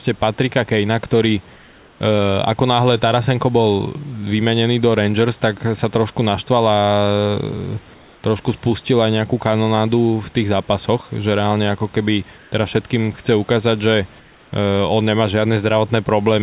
Patrika Kejna, ktorý e, ako náhle Tarasenko bol vymenený do Rangers, tak sa trošku naštval a trošku spustil aj nejakú kanonádu v tých zápasoch, že reálne ako keby teraz všetkým chce ukázať, že E, on nemá žiadne zdravotné problémy